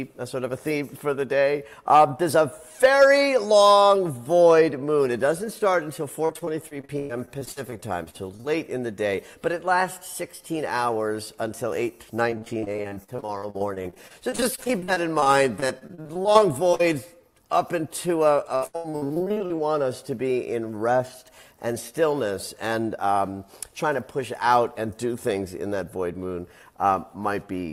a sort of a theme for the day. Um, there's a very long void moon. It doesn't start until 4.23 p.m. Pacific time, so late in the day, but it lasts 16 hours until 8.19 a.m. tomorrow morning. So just keep that in mind, that long voids, up into a, a, full moon really want us to be in rest and stillness and um, trying to push out and do things in that void moon uh, might be